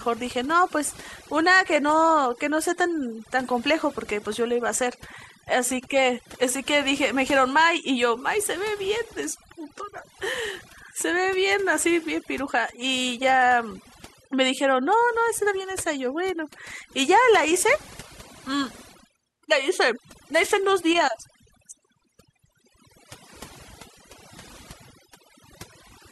mejor dije, no, pues una que no, que no sea tan, tan complejo, porque pues yo lo iba a hacer. Así que, así que dije, me dijeron May, y yo, May se ve bien, desputona, se ve bien, así bien piruja. Y ya mm, me dijeron, no, no, esa era bien esa, y yo, bueno. Y ya la hice, mm, la hice, la hice en dos días.